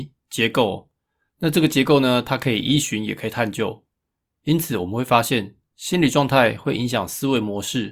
结构。那这个结构呢，它可以依循，也可以探究。因此，我们会发现心理状态会影响思维模式，